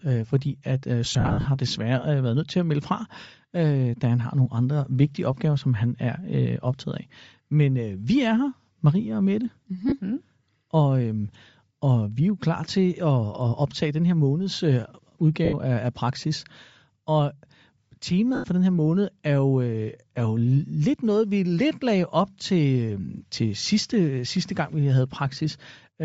øh, fordi at øh, Søren har desværre øh, været nødt til at melde fra, øh, da han har nogle andre vigtige opgaver, som han er øh, optaget af. Men øh, vi er her, Maria og Mette, mm-hmm. mm-hmm. og, øh, og vi er jo klar til at, at optage den her måneds øh, udgave af, af Praksis. Og temaet for den her måned er jo, øh, er jo lidt noget, vi lidt lagde op til, øh, til sidste, sidste gang, vi havde praksis.